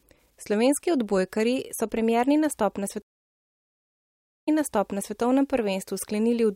Slovenski odbojkarji so premierni nastop na svetovnem prvenstvu sklenili v